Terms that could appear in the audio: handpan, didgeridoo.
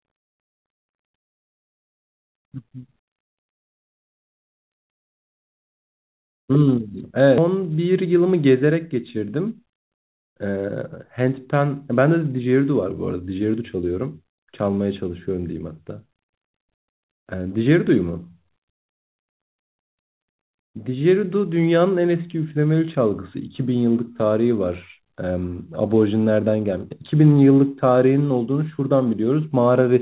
Hmm, evet son bir yılımı gezerek geçirdim. Ee, handpan, bende de didgeridoo var bu arada. Didgeridoo çalıyorum. Çalmaya çalışıyorum diyeyim hatta. Ee, didgerido'yu mu? Didgeridoo dünyanın en eski üflemeli çalgısı. 2000 yıllık tarihi var. Em, aborjinlerden gelme. 2000 yıllık tarihinin olduğunu şuradan biliyoruz. Mağara